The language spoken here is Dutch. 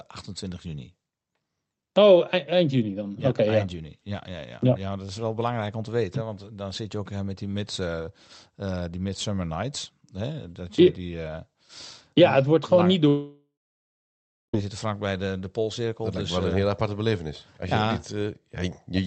28 juni. Oh, e-, eind juni dan. Ja, eind juni. Ja, ja, ja, ja. dat is wel belangrijk om te weten. Want dan zit je ook met die, mid, die Midsummer Nights. Hè? Dat je die... Ja, het wordt gewoon niet niet Je zit er vlak bij de, de Poolcirkel. Dat is dus, wel eh, een heel aparte belevenis. Als ja. je, niet, eh, je,